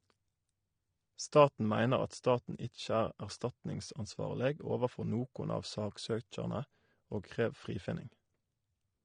Staten meiner at staten ikkje er erstatningsansvarleg overfor nokon av saksøkjarane og krev frifinning.